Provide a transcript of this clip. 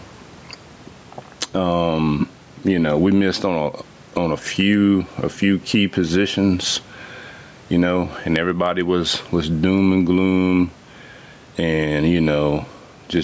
Um, you know, we missed on a on a few a few key positions, you know, and everybody was was doom and gloom, and you know, just